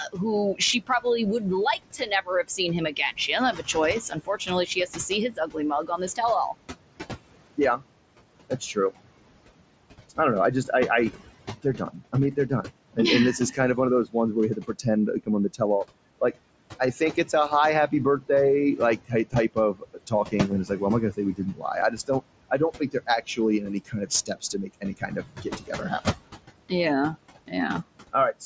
who she probably would like to never have seen him again. She doesn't have a choice. Unfortunately, she has to see his ugly mug on this tell-all. Yeah, that's true. I don't know. I just I, I they're done. I mean, they're done. And, and this is kind of one of those ones where we had to pretend like I'm on the tell-all. Like I think it's a hi happy birthday like type of talking, and it's like, well, I'm not gonna say we didn't lie. I just don't. I don't think they're actually in any kind of steps to make any kind of get together happen. Yeah. Yeah. All right,